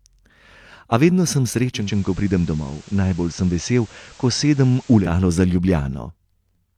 A vedno sem srečen, ko pridem domov, najbolj sem vesel, ko sedem v letalo za Ljubljano.